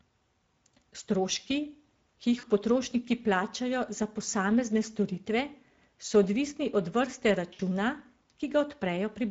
Stroški, ki jih potrošniki plačajo za posamezne storitve, so odvisni od vrste računa, ki ga odprejo pri